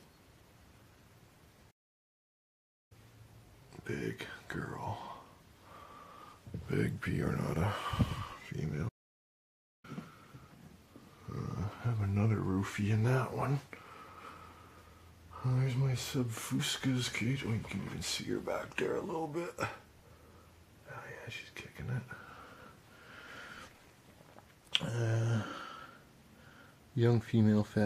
Big girl. Big piornata. Female. Uh, have another roofie in that one. There's my subfusca's cage. Oh, you can even see her back there a little bit. Oh yeah, she's kicking it. Uh, young female